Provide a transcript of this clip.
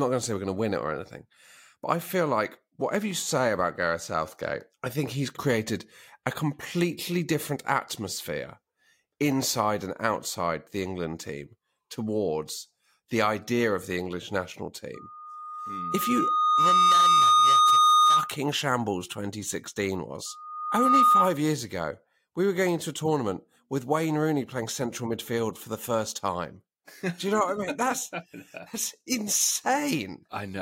not going to say we're going to win it or anything, but I feel like whatever you say about Gareth Southgate, I think he's created a completely different atmosphere inside and outside the England team towards the idea of the English national team. Hmm. If you remember what a fucking shambles 2016 was, only five years ago, we were going into a tournament with Wayne Rooney playing central midfield for the first time. Do you know what I mean? That's that's insane. I